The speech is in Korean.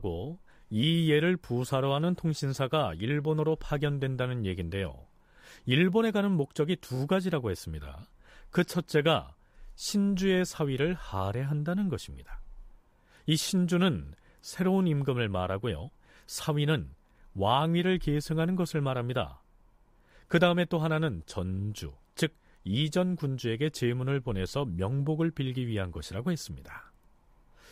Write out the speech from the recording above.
하고 이예를 부사로 하는 통신사가 일본으로 파견된다는 얘긴데요. 일본에 가는 목적이 두 가지라고 했습니다. 그 첫째가 신주의 사위를 할애한다는 것입니다. 이 신주는 새로운 임금을 말하고요. 사위는 왕위를 계승하는 것을 말합니다. 그 다음에 또 하나는 전주, 즉 이전 군주에게 제문을 보내서 명복을 빌기 위한 것이라고 했습니다.